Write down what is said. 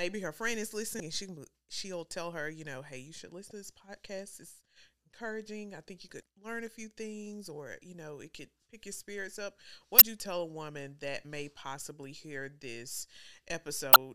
maybe her friend is listening, and she she'll tell her, you know, hey, you should listen to this podcast. It's encouraging. I think you could learn a few things, or you know, it could pick your spirits up, what would you tell a woman that may possibly hear this episode